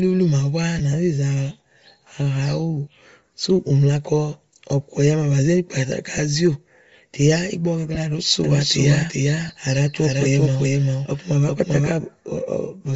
wúlí màaɖu búá nàáá zi zàa haówóò. Úni sú ùmla kɔ ɔ̀kùɛ̀yɛ lɔ kà zá nà zé ziówò. Tè yá ígbɔ ɔwɔ gagla ɖòó so wàa tè yá à ɖatu ɔ̀kùɛ̀yɛ màaɖu ɔwɔ ɖàá kpàtà áka